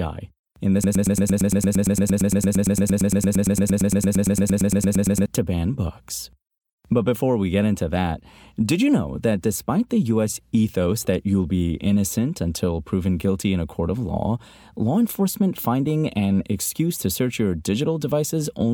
AI. In this to ban books. But before we get into that, did you know that despite the U.S. ethos that you'll be innocent until proven guilty in a court of law, law enforcement finding an excuse to search your digital devices only